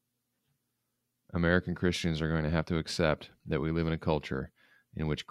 American Christians are going to have to accept that we live in a culture in which